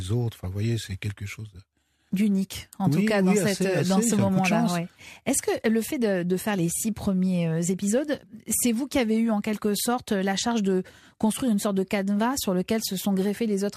les autres. Enfin, vous voyez, c'est quelque chose d'unique, en tout cas, dans, euh, ce moment-là. Est-ce que le fait de, faire les six premiers euh, épisodes, c'est vous qui avez eu en quelque sorte la charge de construire une sorte de canevas sur lequel se sont greffés les autres